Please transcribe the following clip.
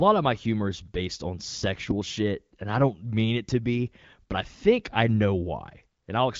lot of my humor is based on sexual shit, and I don't mean it to be, but I think I know why. And I'll